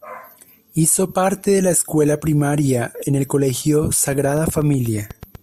Hizo parte de la escuela primaria en el Colegio Sagrada Familia.